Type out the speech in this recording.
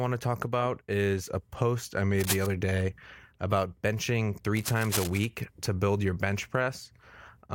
want to talk about is a post I made the other day about benching three times a week to build your bench press.